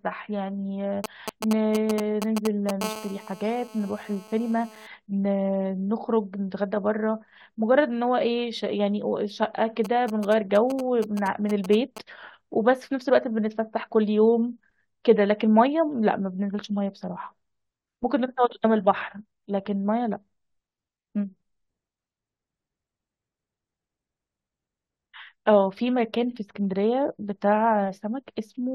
يعني آه، ن- ننزل نشتري حاجات نروح السينما ن- نخرج نتغدى بره مجرد ان هو ايه ش- يعني شقة كده بنغير جو من ع- من البيت وبس في نفس الوقت بنتفسح كل يوم كده لكن مية لا ما بننزلش مية بصراحة ممكن نروح نقعد قدام البحر لكن مية لا م. اه في مكان في اسكندرية بتاع سمك اسمه